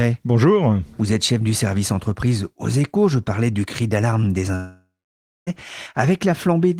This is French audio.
Bonjour. Vous êtes chef du service entreprise aux échos. Je parlais du cri d'alarme des Avec la flambée